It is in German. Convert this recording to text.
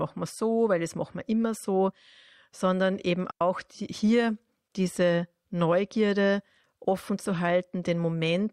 machen wir so, weil das machen wir immer so, sondern eben auch die, hier diese Neugierde offen zu halten, den Moment